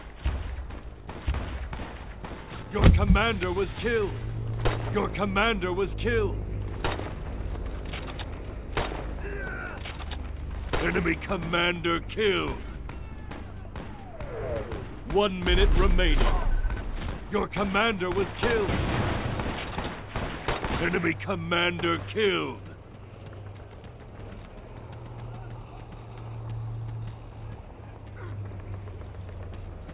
Your commander was killed. Your commander was killed. Enemy commander killed. One minute remaining. Your commander was killed. Enemy commander killed.